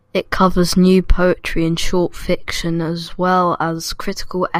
It covers new poetry and short fiction, as well as critical